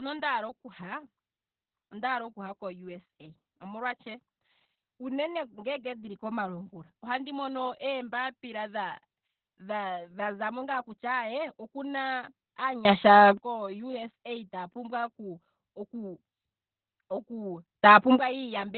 ndaala okuha, ondaala okuha kousa, omolwatshee? Uunene nge ndili komalungula, ohandi mono eembapila dha- dha zamo ngaa kutya aye, okuna aanyasha kousa taapumbwa oku- oku- oku taapumbwa yiiyambe